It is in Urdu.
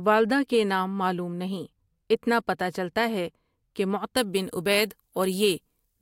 والدہ کے نام معلوم نہیں، اتنا پتہ چلتا ہے کہ معتب بن عبید اور یہ